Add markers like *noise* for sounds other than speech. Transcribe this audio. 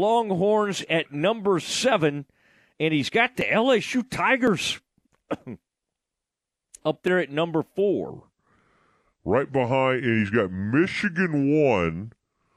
Longhorns at number seven, and he's got the LSU Tigers *coughs* up there at number four, right behind. And he's got Michigan one,